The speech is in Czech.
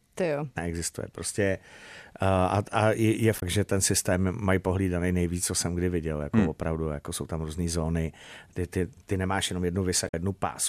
To jo. Neexistuje. Prostě eh, a, a je, fakt, že ten systém mají pohlídaný nejvíc, co jsem kdy viděl. Jako hmm. opravdu, jako jsou tam různé zóny, ty, ty, ty nemáš jenom jednu vysačku jednu pásku,